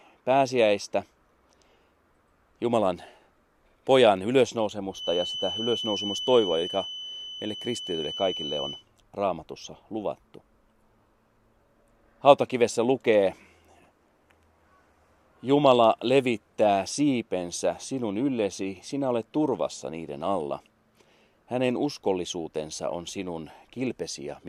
pääsiäistä. Jumalan pojan ylösnousemusta ja sitä ylösnousemustoivoa, joka meille kristityille kaikille on raamatussa luvattu. Hautakivessä lukee, Jumala levittää siipensä sinun yllesi, sinä olet turvassa niiden alla – hänen uskollisuutensa on sinun kilpesi ja